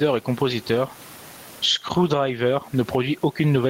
et compositeur, Skrewdriver ne produit aucune nouvelle